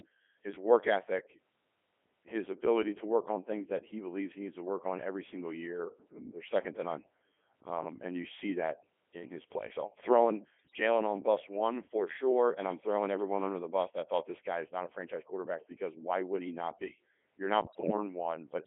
his work ethic, his ability to work on things that he believes he needs to work on every single year. They're second to none. Um, and you see that in his play. So throwing Jalen on bus one for sure. And I'm throwing everyone under the bus that thought this guy is not a franchise quarterback because why would he not be? You're not born one, but